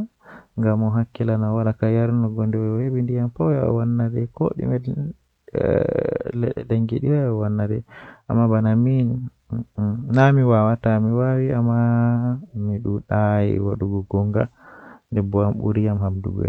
mari boddum don mari woodaaka.